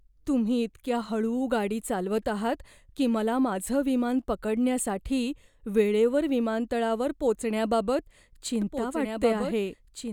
तुम्ही इतक्या हळू गाडी चालवत आहात की मला माझं विमान पकडण्यासाठी वेळेवर विमानतळावर पोचण्याबाबत चिंता वाटते आहे.